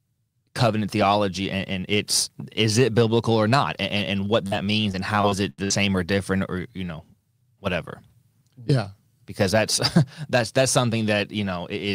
covenant theology and, and it's is it biblical or not and, and what that means and how is it the same or different or you know whatever yeah because that's that's that's something that you know is